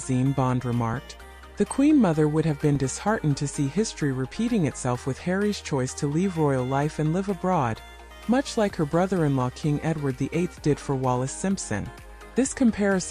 Bond remarked, The Queen Mother would have been disheartened to see history repeating itself with Harry's choice to leave royal life and live abroad, much like her brother-in-law King Edward VIII did for Wallis Simpson. This comparison